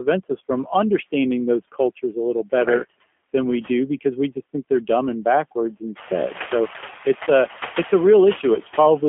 prevents us from understanding those cultures a little better right. than we do because we just think they're dumb and backwards instead so it's a it's a real issue it's probably